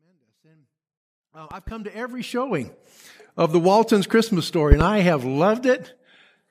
tremendous. And uh, I've come to every showing of the Walton's Christmas story, and I have loved it.